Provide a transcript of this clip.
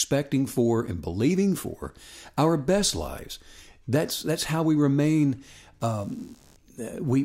expecting for and believing for our best lives. That's that's how we remain. Um, we